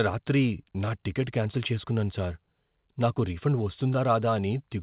రాత్రి నా ticket cancel చేసుకున్నాను సార్. నాకు రిఫండ్ వస్తుందా రాదా అని